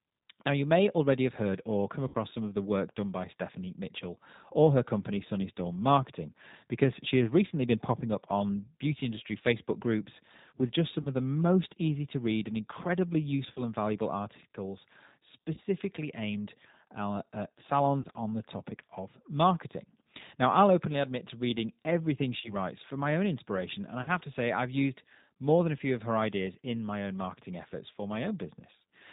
Now, you may already have heard or come across some of the work done by Stephanie Mitchell or her company Sunnystorm Marketing, because she has recently been popping up on beauty industry Facebook groups with just some of the most easy to read and incredibly useful and valuable articles specifically aimed uh, at salons on the topic of marketing. Now, I'll openly admit to reading everything she writes for my own inspiration, and I have to say, I've used more than a few of her ideas in my own marketing efforts for my own business.